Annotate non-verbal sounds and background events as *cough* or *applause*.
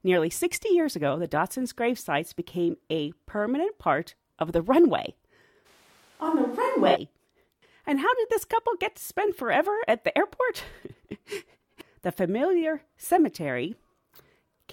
Nearly 60 years ago, the Dotsons grave sites became a permanent part of the runway. On the runway, and how did this couple get to spend forever at the airport? *laughs* the familiar cemetery